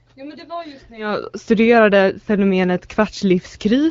Jo men det var just när jag studerade fenomenet kvartslivskrisen